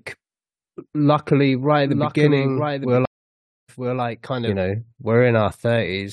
luckily, right at the beginning, we're of, you know, we're in our thirties,